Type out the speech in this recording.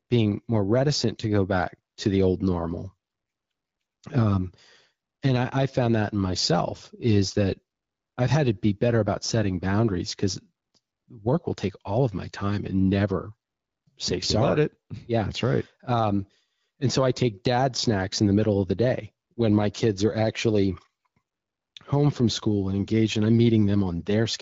being more reticent to go back to the old normal. Um, and I, I found that in myself is that I've had to be better about setting boundaries because work will take all of my time and never say Get sorry. It. Yeah, that's right. Um, and so I take dad snacks in the middle of the day when my kids are actually home from school and engaged, and I'm meeting them on their